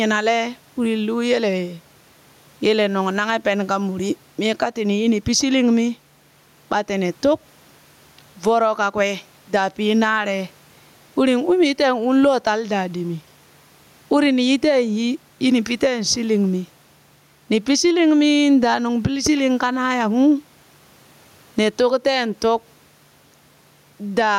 nyinalee, wurin luu yelee, yele nungnanghe pen ka muri mii ka tini yi ni pi shilingmi, ɓa tini tuk voro kakwee daa pii naaree, wurin umii teen u lootal daadimi wuri ni yi teen yi, yini pi teen shilingmi. ni pi shilingmin daa nung pili shiling kan naa ya kung, ni tuk teen tuk